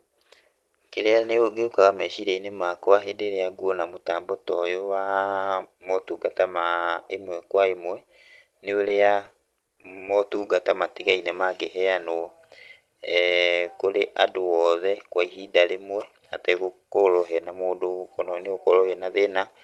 Kĩrĩa gĩũkaga meciria-inĩ makwa hĩndĩ ĩrĩa nguona mũtambo ta ũyũ waa motungata ma ĩmwe kwa ĩmwe, nĩ ũrĩa motungata matigaine mangĩheanũo kũrĩ andũ oothe kwa ihinda rĩmwe, hategũkorwo hena mũndũ ũgũkorwo wĩnat hĩna,